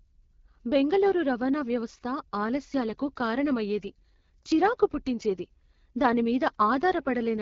బెంగళూరు రవాణా వ్యవస్థ ఆలస్యాలకు కారణమయ్యేది, చిరాకు పుట్టించేది, దాని మీద ఆధారపడలేనట్టు